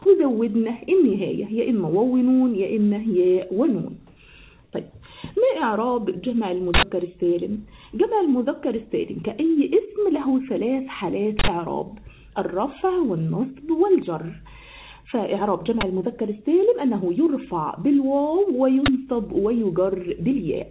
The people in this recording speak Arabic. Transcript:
وزودنا النهاية يا إما وونون يا إما ونون طيب ما إعراب جمع المذكر السالم؟ جمع المذكر السالم كأي اسم له ثلاث حالات إعراب الرفع والنصب والجر فإعراب جمع المذكر السالم أنه يرفع بالواو وينصب ويجر بالياء